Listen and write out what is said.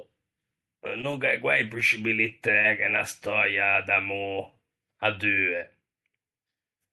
no gh'é guæi poscibilitæ che unna stöia d'amô a due;